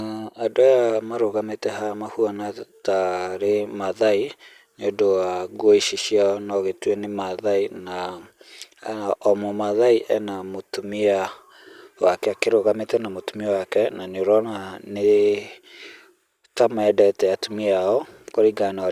Andũ aya marũgamĩte haha mahuana taarĩ maathai, nĩ ũndũ wa nguo ici ciao, no ũgĩtue nĩ maathai. Na ah o mũmaathai ena mũtumia wake, akĩrũgamĩte na mũtumia wake, na nĩũrona nĩ ta mendete atumia ao kũringana na